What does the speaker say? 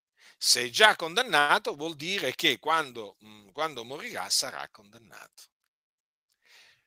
se è già condannato, vuol dire che quando, mm, quando morirà sarà condannato.